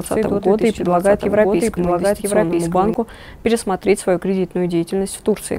Турции до 2020 года и предлагает Европейскому инвестиционному банку пересмотреть свою кредитную деятельность в Турции.